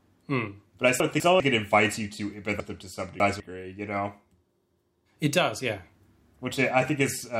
Hmm. But I still think it invites you to empathize with him to some degree, you know. It does, yeah. Which I think is